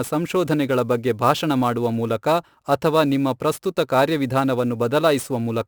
ಸಂಶೋಧನೆಗಳ ಬಗ್ಗೆ ಭಾಷಣ ಮಾಡುವ ಮೂಲಕ ಅಥವಾ ನಿಮ್ಮ ಪ್ರಸ್ತುತ ಕಾರ್ಯವಿಧಾನವನ್ನು ಬದಲಾಯಿಸುವ ಮೂಲಕ